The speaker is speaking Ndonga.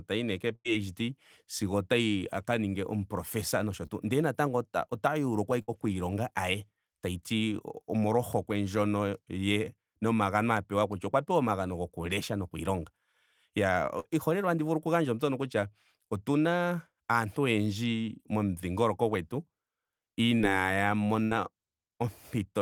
tayi nee koo phd sigo otayi a ka ninge omu proffesor nosho tuu. Ndele natango ta yuulukwa ashike oku ilonga aye. tashiti omolwa ohokwe ndjoka ye nomagano a pewa kutya okwa pewa omagano goku lesha noku ilonga. Iyaa iiholelwa te vulu okugandja oombyono kutya otuna aantu oyendji momudhingoloko gwetu inaaya mona ompito